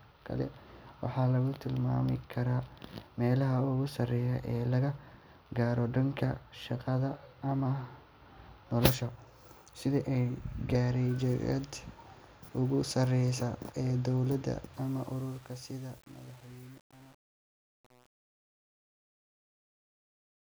kale, waxaa lagu tilmaami karaa meelaha ugu sareeya ee laga gaaro dhanka shaqada ama nolosha, sida qof gaaray jagada ugu sareysa ee dowlad ama urur, sida madaxweyne ama agaasime guud. Dhanka dhismayaasha,